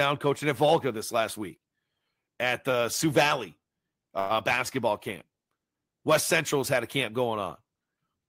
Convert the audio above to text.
down coaching at Volga this last week at the Sioux Valley uh, basketball camp. West Central's had a camp going on.